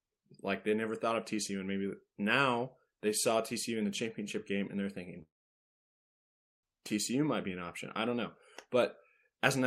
like they never thought of TCU and maybe now they saw TCU in the championship game and they're thinking, TCU might be an option." I don't know. But as an